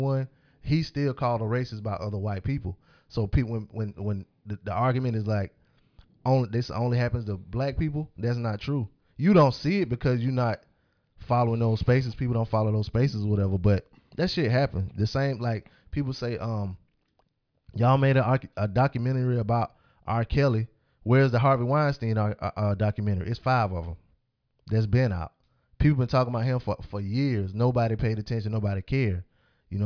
anyone, he's still called a racist by other white people. So people when when when the, the argument is like only this only happens to black people, that's not true. You don't see it because you're not following those spaces. People don't follow those spaces, whatever. But that shit happened. The same like people say, um, y'all made a, a documentary about R. Kelly. Where's the Harvey Weinstein uh, uh, uh documentary? It's five of them that's been out. People been talking about him for, for years. Nobody paid attention. Nobody cared. You know